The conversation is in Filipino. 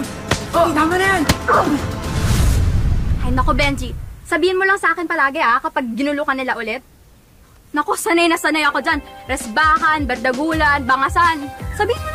Oh, tama na yan! Ay, nako Benji. Sabihin mo lang sa akin palagi ah, kapag ginulo ka nila ulit. Nako, sanay na sanay ako dyan. Resbahan, berdagulan, bangasan. Sabihin mo